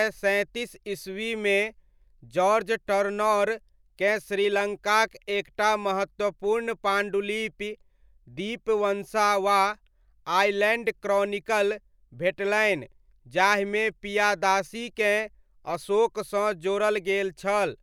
सैँतीस ईस्वीमे, George Turnour केँ श्रीलङ्काक एकटा महत्वपूर्ण पाण्डुलिपि, दीपवंसा वा 'आइलैण्ड क्रॉनिकल' भेटलनि जाहिमे पियादासीकेँ अशोकसँ जोड़ल गेल छल।